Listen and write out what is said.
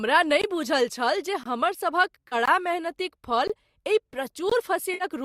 हमरा नहि बूझल छल जे हमर सभक कड़ा मेहनतिक फल एहि प्रचुर फसिलक